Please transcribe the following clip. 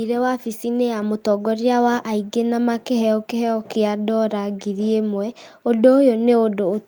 wabici-inĩ ya mũtongoria wa aingĩ na makĩheo kĩheo gĩa dora ngiri ĩmwe , ũndũ ũyũ nĩ ũndũ